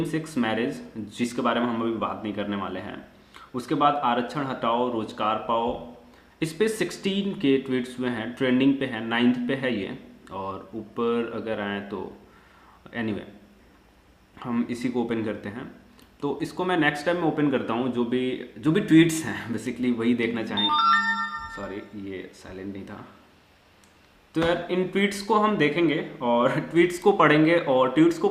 six marriage जिसके बारे में हम अभी बात नहीं करने वाले हैं उसके बाद आरक्षण हटाओ रोजगार पाओ इस पर सिक्सटीन के ट्वीट्स हुए हैं ट्रेंडिंग पे है नाइन्थ पे है ये और ऊपर अगर आए तो एनी anyway, हम इसी को ओपन करते हैं तो इसको मैं नेक्स्ट टाइम में ओपन करता हूँ जो भी जो भी ट्वीट्स हैं बेसिकली वही देखना चाहें सॉरी ये साइलेंट नहीं था तो यार इन ट्वीट्स को हम देखेंगे और ट्वीट्स को पढ़ेंगे और ट्वीट्स को